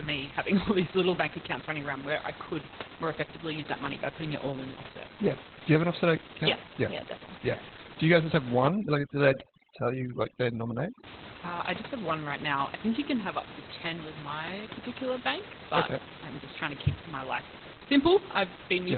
me having all these little bank accounts running around where I could more effectively use that money by putting it all in the offset. Yeah. Do you have an offset account? Yeah. Yeah, yeah definitely. Yeah. yeah. Do you guys just have one? Like, do they tell you, like, they nominate? Uh, I just have one right now. I think you can have up to 10 with my particular bank, but okay. I'm just trying to keep my life simple. I've been used